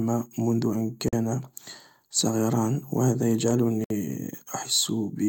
منذ أن كانت صغيران و هذا يجعلني أحس